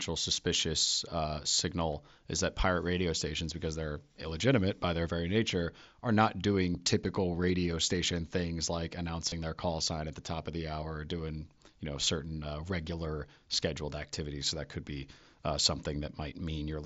suspicious uh, signal is that pirate radio stations, because they're illegitimate by their very nature, are not doing typical radio station things like announcing their call sign at the top of the hour or doing you know certain uh, regular scheduled activities. So that could be uh, something that might mean you're